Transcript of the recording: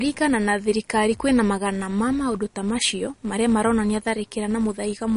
Kũrĩngana na thirikari kwĩna magana ma maũndũ ta macio marĩa maronania tharĩkĩra na mũthaiga